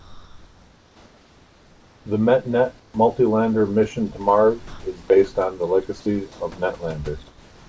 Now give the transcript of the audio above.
The MetNet multi-lander mission to Mars is based on the legacy of NetLander.